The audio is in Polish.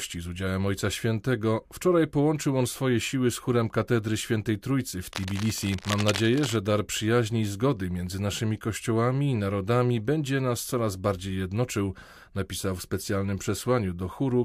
z udziałem Ojca Świętego. Wczoraj połączył on swoje siły z chórem Katedry Świętej Trójcy w Tbilisi. Mam nadzieję, że dar przyjaźni i zgody między naszymi kościołami i narodami będzie nas coraz bardziej jednoczył, napisał w specjalnym przesłaniu do chóru